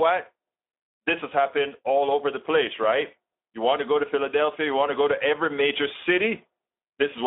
what? this has happened all over the place, right? You want to go to Philadelphia, you want to go to every major city. This is